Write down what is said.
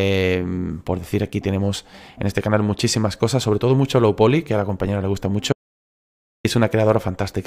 por decir aquí tenemos en este canal muchísimas cosas, sobre todo mucho low poly, que a la compañera le gusta mucho. es una creadora fantástica